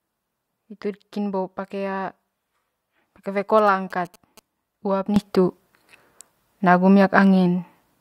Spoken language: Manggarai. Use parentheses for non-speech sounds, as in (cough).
hitu kin bo pake (hesitation) wae kolang kat luap nitu na;a agu minyak angin